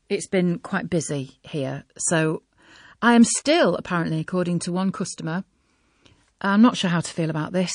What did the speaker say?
It's been quite busy here. So I am still, apparently, according to one customer, I'm not sure how to feel about this,